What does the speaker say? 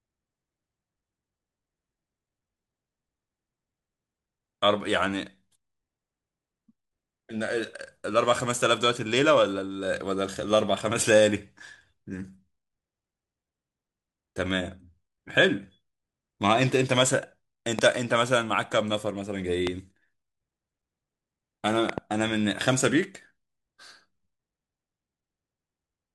أرب... يعني ن- الاربع خمس تلاف دلوقتي الليله ولا ال... ولا الخ- الاربع خمس ليالي مم. تمام حلو ما انت انت مثلا انت انت مثلا معاك كام نفر مثلا جايين انا انا من خمسه بيك